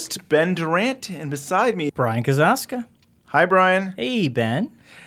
host, Ben Durant, and beside me Brian Kazaska. Hi, Brian. Hey, Ben.